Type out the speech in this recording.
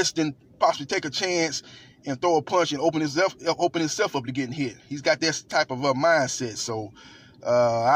than possibly take a chance and throw a punch and open himself open himself up to getting hit. He's got this type of a uh, mindset. So uh, I